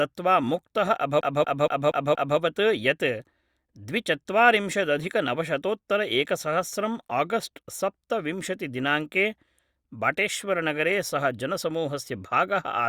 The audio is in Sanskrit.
दत्त्वा मुक्तः अभवत् यत् द्विचत्वारिंशदधिकनवशतोत्तरएकसहस्रं आगस्ट् सप्तविंशतिदिनाङ्के बाटेश्वरनगरे सः जनसमूहस्य भागः